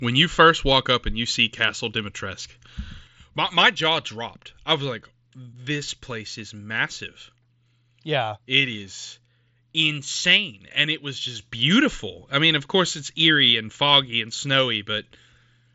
When you first walk up and you see Castle Demetresque, my, my jaw dropped. I was like, this place is massive. Yeah. It is insane. And it was just beautiful. I mean, of course, it's eerie and foggy and snowy, but